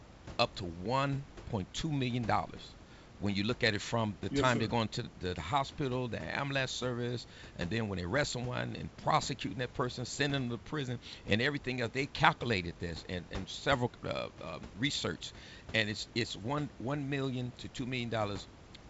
up to one Point two million million when you look at it from the yes, time sir. they're going to the, the, hospital, the ambulance service, and then when they arrest someone and prosecuting that person, sending them to prison, and everything else, they calculated this and and several uh, um, research, and it's it's one one million to two million dollars